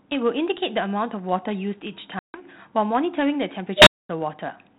it will indicate the amount of water used each time while monitoring the temperature the water